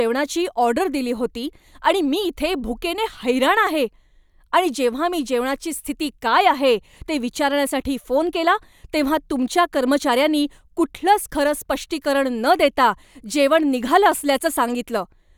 जेवणाची ऑर्डर दिली होती आणि मी इथे भुकेने हैराण आहे. आणि जेव्हा मी जेवणाची स्थिती काय आहे ते विचारण्यासाठी फोन केला, तेव्हा तुमच्या कर्मचाऱ्यांनी कुठलंच खरं स्पष्टीकरण न देता जेवण निघालं असल्याचं सांगितलं.